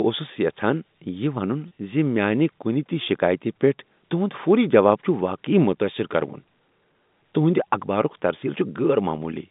اوسُس یژھان یِہ ونُن زِ میانِہ کُنِہ تِہ شکایتِہ پیٹھ تُہند فوری جواب چُھ واقعی متٲثر کروُن۔ تُہندِ اخبارُک ترسیل چھ غیر معمولی ۔